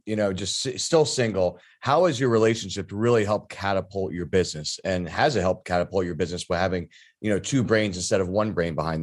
you know, just still single. How has your relationship really helped catapult your business, and has it helped catapult your business by having you know two brains instead of one brain behind